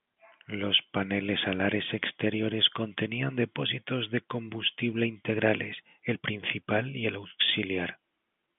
Los paneles alares exteriores contenían depósitos de combustible integrales, el principal y el auxiliar.